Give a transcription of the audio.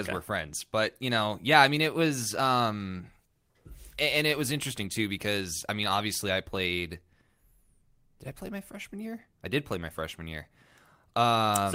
okay. we're friends. But you know, yeah, I mean, it was, um, and it was interesting too because I mean, obviously, I played. Did I play my freshman year? I did play my freshman year. Um, so